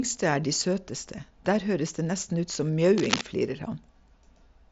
yngste er de søteste, der høres det nesten ut som mjauing, flirer han.